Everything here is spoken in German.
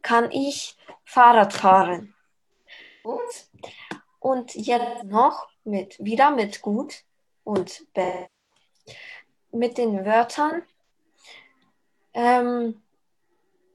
kann ich Fahrrad fahren. Gut. Und jetzt noch mit wieder mit gut und mit den Wörtern. Ähm,